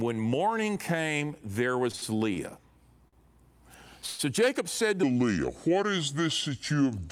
when morning came, there was Leah. So Jacob said to Leah, What is this that you have